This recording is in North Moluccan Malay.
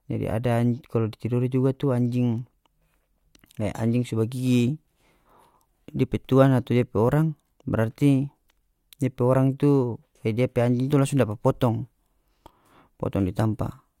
jadi ada anjing kalu di tidore juga tu anjing kaya anjing so ba gigi depe tuan atau dia pe orang berarti dia pe orang tu kaya dia pe anjing tu langsung dapa potong potong di tampa